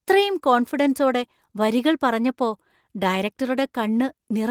അത്രയും കോണ്‍ഫിഡന്‍സോടെ വരികൾ പറഞ്ഞപ്പോ ഡയറക്റ്ററുടെ കണ്ണു